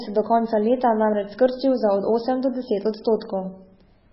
se do konca leta namreč skrčil za od osem do deset odstotkov.